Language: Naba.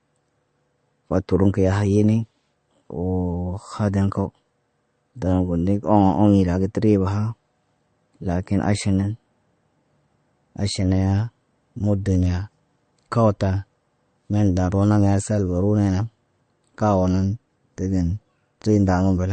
Faturəm kə hayini woo khadan ko. Dooŋg bon ni oŋgo oŋgo yagi təribə ha. Lakin aʃe naŋg, aʃeniya, mudeniya kawarta. Men daro naŋg ya sel baru naaniya, kaw naan tiden təri ndawo balan